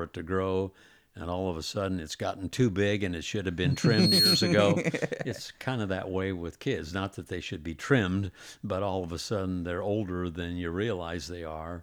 it to grow. And all of a sudden, it's gotten too big and it should have been trimmed years ago. It's kind of that way with kids. Not that they should be trimmed, but all of a sudden, they're older than you realize they are.